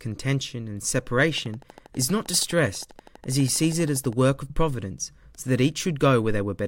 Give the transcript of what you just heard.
contention and separation, is not distressed, as he sees it as the work of providence, so that each should go where they were better